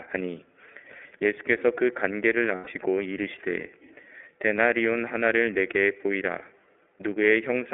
하니 예수께서 그 관계를 아시고 이르시되 데나리온 하나를 내게 보이라 누구의